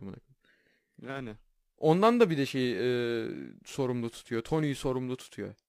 Yani. Ondan da bir de şey e, sorumlu tutuyor. Tony'yi sorumlu tutuyor.